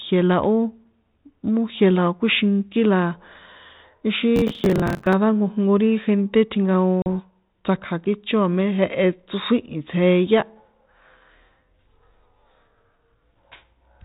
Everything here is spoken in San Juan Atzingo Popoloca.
ijie la ó, ó ijie la kꞌuíxinkí la, íxin jie la kada nkojnko ri gente tjinkaon tsakja kícho a mé jehe tso̱xríhi̱n tsjeyá.